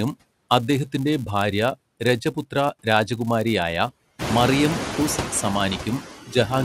അദ്ദേഹത്തിന്റെ ഭാര്യ രജപുത്ര രാജകുമാരിയായ മറിയം ഉസ് സമാനിക്കും ജഹാംഗീർ